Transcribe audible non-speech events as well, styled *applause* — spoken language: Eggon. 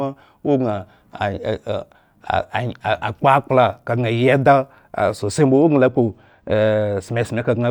luma o ban *hesitation* akpoakpla ka gŋa yi eda a sose mbo. ogŋa la kpo *hesitation* sme-sme ka gŋa